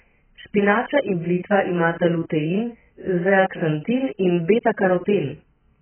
Špinača in blitva imata lutein, zeaksantin in betakaroten.